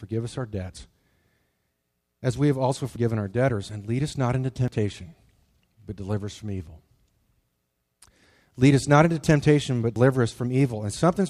forgive us our debts, as we have also forgiven our debtors, and lead us not into temptation, but deliver us from evil. Lead us not into temptation, but deliver us from evil. And something's